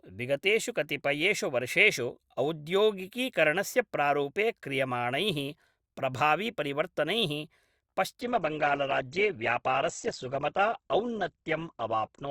विगतेषु कतिपयेषु वर्षेषु औद्योगिकीकरणस्य प्रारूपे क्रियमाणैः प्रभावीपरिवर्तनैः पश्चिमबङ्गालराज्ये व्यापारस्य सुगमता औन्नत्यम् अवाप्नोत्।